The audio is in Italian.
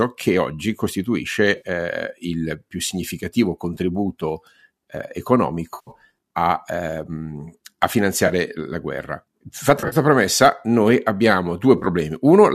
che oggi costituisce eh, il più significativo contributo eh, economico a, ehm, a finanziare la guerra. Fatta questa premessa, noi abbiamo due problemi. Uno,